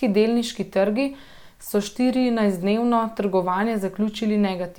delniški trgi so štirinajstdnevno trgovanje zaključili